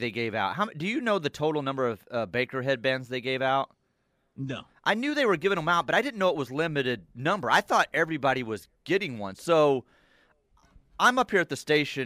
they gave out. How Do you know the total number of uh, Baker headbands they gave out? No. I knew they were giving them out, but I didn't know it was limited number. I thought everybody was getting one. So I'm up here at the station